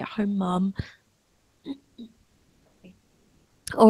at home mum. Sorry. Or,